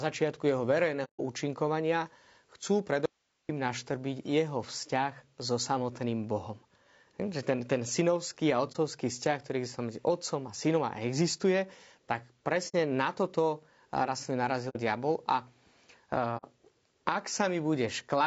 začiatku jeho verejného účinkovania, chcú predovšetkým naštrbiť jeho vzťah so samotným Bohom. ten, ten synovský a otcovský vzťah, ktorý existuje medzi otcom a synom a existuje, tak presne na toto rasne narazil diabol a ak sa mi budeš